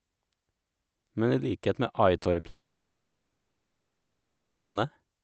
Men i likhet med Eyetoy alene.